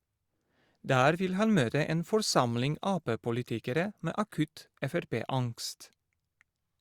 Der vil han møte en forsamling Ap-politikere med akutt Frp-angst.